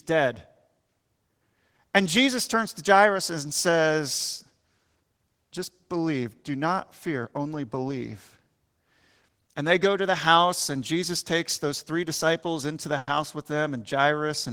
dead. And Jesus turns to Jairus and says, Just believe. Do not fear, only believe. And they go to the house, and Jesus takes those three disciples into the house with them, and Jairus,